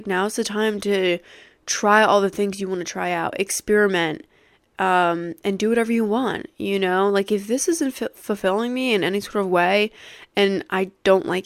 like now's the time to try all the things you want to try out, experiment, um, and do whatever you want. You know, like if this isn't f- fulfilling me in any sort of way and I don't like